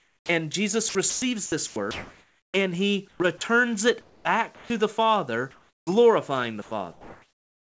and Jesus receives this work and he returns it back to the Father, glorifying the Father.